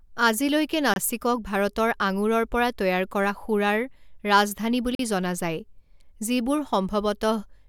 আজিলৈকে নাছিকক ভাৰতৰ আঙুৰৰ পৰা তৈয়াৰ কৰা সুৰাৰ ৰাজধানী বুলি জনা যায়, যিবোৰ সম্ভৱতঃ